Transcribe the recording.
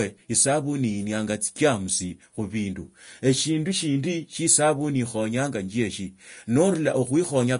esabuni linianga tsigerms khubindu eshindu shindig sio esabuni ikhonyanga njieshi norura okhuikhonya